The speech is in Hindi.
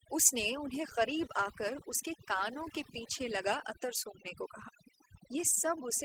उसने उन्हें करीब आकर उसके कानों के पीछे लगा अतर सूंघने को कहा ये सब उसे